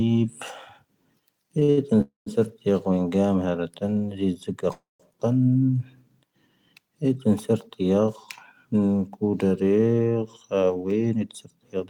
ⵢⴻⴱⵉⴼ. ʻʻⵉʰⵜⴻⵏ ʻⵙⴻⵔⵜⵉ ʻⵓⵉⴳⴰⵎ ʻⴰʻⵎ ʻⴰⵔⴰⵜ ʻⴰⵏ ʻⵉⵣⴳⴰⴽ ʻpⴰⵏ ʻⵉʰⵜⴻⵏ ʻⵙⴻⵔⵜⵉ ʻⵢⴰⴽ ʻⵎ ⴽⵓⴷⴰⵔⴻ ʻⵅⴰⵡⴻⵏ ʻⵉʰⵜⴻⵏ ʻⵙⴻⵔⵜⵉ ʻⴳⵉⵣⴰⵏ ʻⵉⵍ